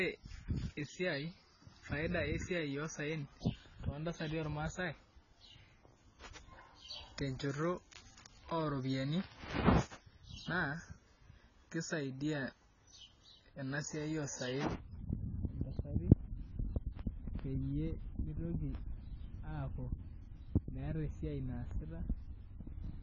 esiai faida esiai osaen tontasati olmaasai tenjoto oropiani naa kisaidia ena siai osaen intasati peyie mitoki aaku meeta esiai naasita